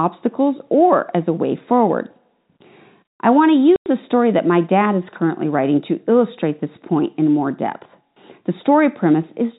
obstacles or as a way forward. I want to use a story that my dad is currently writing to illustrate this point in more depth. The story premise is